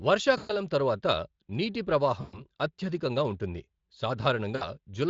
వర్షాకాలం తరువాత నీటి ప్రవాహం అత్యధికంగా ఉంటుంది, సాధారణంగా జూలై